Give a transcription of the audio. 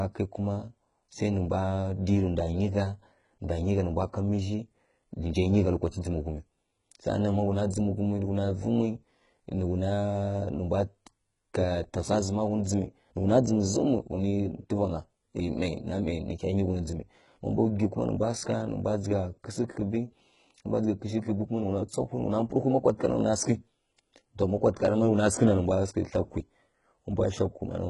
gha kuma sai nǝ mbwa dǝyirǝ mbwa nyi gha mbwa nyi gha nǝ nja ka mǝzhi nǝ nja nyi gha lokaci dzǝm ghumi saˈa nan ma nuwa dzǝm ghumǝ saá nan má nuwa dzǝm ghumǝ nǝ nuwa vǝ mu nǝ mbwa ta swa zǝma ghun dzǝm nǝ ghuna dzǝm zǝmǝ muyi ghunǝ ntuvanga ˈyi mai namai nǝ hya nyi ghun dzǝm má mbwa gwi kuma nǝ mbwa sǝgha nǝ mbwa dzǝgha kǝsǝ kǝdlyiɓǝ ma mbwa gwi kǝsǝ kǝdlyiɓǝ kuma nǝ mbwa tswahwi nǝ mbwa purǝhwi ma kwatǝgharǝ na nǝ ghuna sǝghǝ gam ma kwatǝgharǝ na nǝ mbwa sǝghǝ na ghuna sǝghǝ thla kwi nǝ